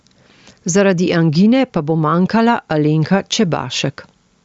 Zaradi angine pa bo manjkala Alenka Čebašek.